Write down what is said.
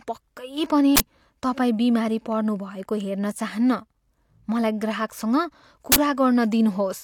पक्कै पनि तपाईँ बिमारी पर्नुभएको हेर्न चाहन्नँ। मलाई ग्राहकसँग कुरा गर्न दिनुहोस्।